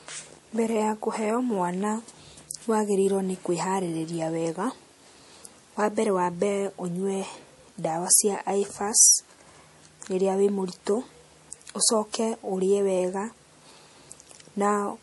Mbere ya kũheo mwana wagĩĩrĩirwo nĩ kwĩharĩria wega. Wa mbere wabe ũnyue ndawa cia Iphas rĩrĩa wĩ mũritũ, ũcoke ũrĩe wega na